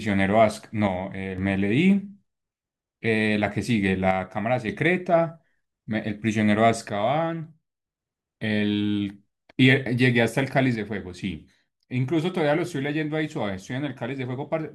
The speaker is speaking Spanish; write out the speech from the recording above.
prisionero Ask, no, eh, me leí eh, la que sigue, La cámara secreta, me- El prisionero de Azkaban. El, y eh, llegué hasta el Cáliz de Fuego, sí. Incluso todavía lo estoy leyendo ahí suave. Estoy en el Cáliz de Fuego, parce,